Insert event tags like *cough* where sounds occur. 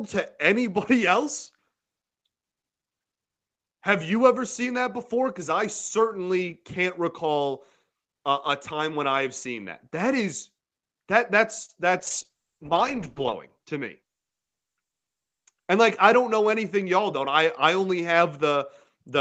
to anybody *laughs* else? Have you ever seen that before? Because I certainly can't recall a, a time when I have seen that. That is that that's that's mind blowing to me. And like I don't know anything y'all don't. I I only have the